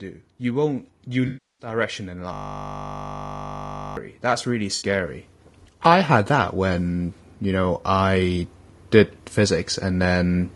do. You won't, you direction in scary. That's really scary. I had that when, you know, I did physics and then